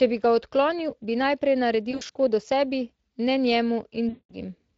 Če bi ga odklonil, bi najprej naredil škodo sebi, ne njemu in drugim.